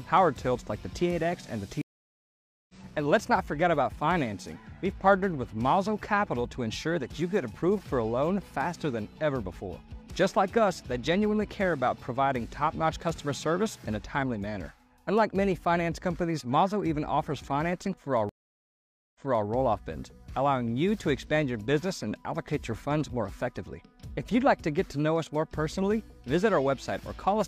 power tilts like the T8X and the And let's not forget about financing. We've partnered with Mazo Capital to ensure that you get approved for a loan faster than ever before. Just like us, they genuinely care about providing top-notch customer service in a timely manner. Unlike many finance companies, Mazo even offers financing for our roll-off bins, allowing you to expand your business and allocate your funds more effectively. If you'd like to get to know us more personally, visit our website or call us